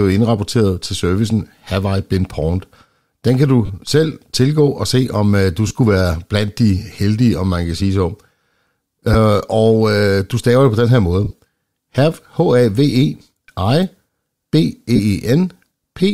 blevet indrapporteret til servicen Have I Been Pwned. Den kan du selv tilgå og se, om uh, du skulle være blandt de heldige, om man kan sige så. Uh, og uh, du staver det på den her måde. Have, H-A-V-E, I, B-E-E-N,